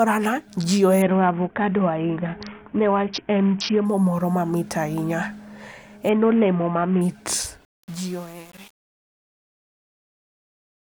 aluoarana jii oero avokado ahinya newach en chiemo moro mamit ahinya en olemo mamit jii ohere to be okonyo